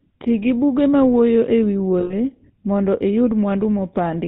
Ti gi buge mawuoyo e wi wuodhe mondo iyud mwandu mopandi.